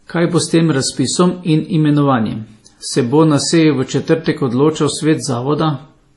Kaj bo s tem razpisom in imenovanjem, se bo na seji v četrtek odločal svet zavoda.